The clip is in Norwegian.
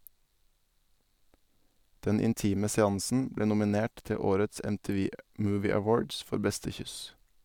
Den intime seansen ble nominert til årets MTV Movie Awards for beste kyss.